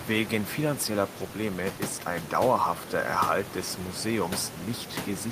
Wegen finanzieller Probleme ist ein dauerhafter Erhalt des Museums nicht